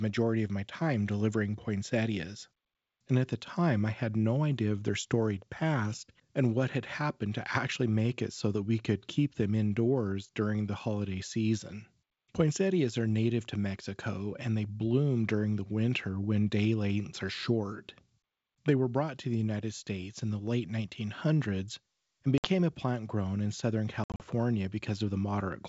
majority of my time delivering poinsettias. And at the time, I had no idea of their storied past and what had happened to actually make it so that we could keep them indoors during the holiday season. Poinsettias are native to Mexico and they bloom during the winter when day lengths are short. They were brought to the United States in the late 1900s and became a plant grown in Southern California because of the moderate